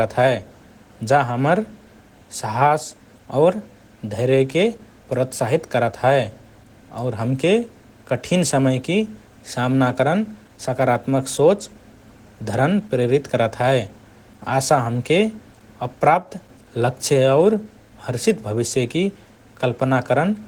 करत हए । जा हमर साहस और धैर्यके प्रोत्साहित करत हए और हमके कठिन समयकि सामना करन सकारात्मक सोच धरन प्रेरित करत हए । आशा हमके अप्राप्त लक्ष्य और हर्षित भविष्यकि कल्पना करन